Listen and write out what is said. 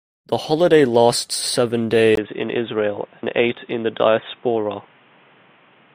The holiday lasts seven days in Israel and eight in the diaspora.